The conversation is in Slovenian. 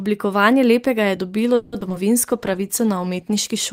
Oblikovanje lepega je dobilo domovinsko pravico na umetniški